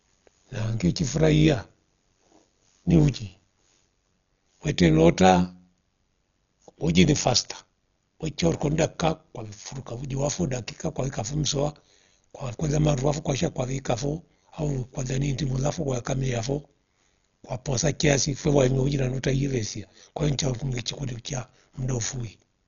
na ngichi furahia ni uji wete lota uji ni fasta wechia uhorikanda ka kwamfuru kamuji wafo dakika kwainka vumsowa kwa kolia maruwavu kwasha kwali kavo ua umkwala nindi uvulavo wakamiavo kwaposa kiasi fulwe waninywa uji na nuta ivese kwa incha ukumleche kule kia mndo fui